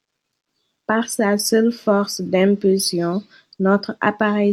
Par sa seule force d’impulsion, notre appareil